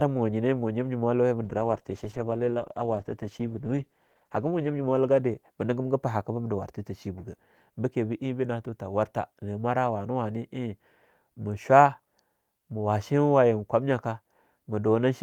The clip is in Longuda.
mu nyine mu nyimnyimolawe me dira warte shishibalya a warta ta shibah nuwe? Hagah mu nyimnyimola gade ba nigimga pahaka bim de warta ta shibiga. Bekebu einbe na tuta warta ne mwara wane-wane ein ma shwa ma wa sheinwa waye kwamnyaka, ma dunan